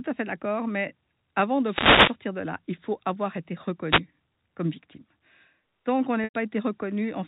à fait d'accord, mais avant de pouvoir sortir de là, il faut avoir été reconnu comme victime. Tant qu'on n'a pas été reconnu, en